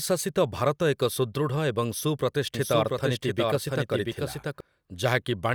ଶାସିତ ଭାରତ ଏକ ସୁଦୃଢ଼ ଏବଂ ସୁପ୍ରତିଷ୍ଠିତ ଅର୍ଥନୀତି ବିକଶିତ କରିଥିଲା, ଯାହାକି